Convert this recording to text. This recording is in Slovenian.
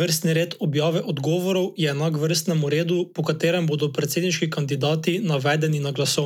Vrstni red objave odgovorov je enak vrstnemu redu, po katerem bodo predsedniški kandidati navedeni na